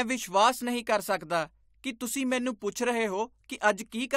ਵਿਸ਼ਵਾਸ ਨਹੀਂ ਕਰ ਸਕਦਾ ਕਿ ਤੁਸੀਂ ਮੈਨੂੰ ਪੁੱਛ ਰਹੇ ਹੋ ਕਿ ਅੱਜ ਕੀ